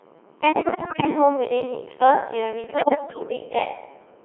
anyone sent home within his first year returns to big debts